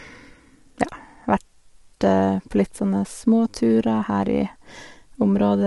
Ja, vært på litt sånne småturer her i området.